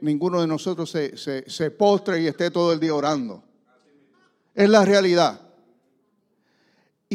ninguno de nosotros se, se postre y esté todo el día orando. Es la realidad.